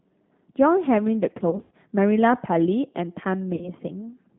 John Henry Duclos Murali Pillai and Teng Mah Seng